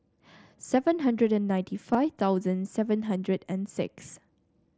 seven hundred ninety five thousand seven hundred and six